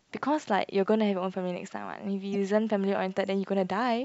because like you going to have your own family next time right maybe used family oriented then you will going to die